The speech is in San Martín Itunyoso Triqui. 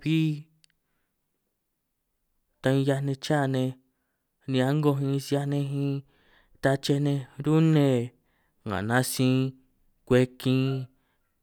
bbí ta ꞌhiaj nej cha nej, ni aꞌngoj min si ꞌhiaj nej min tnachej nej rune nga natsin, kwej kin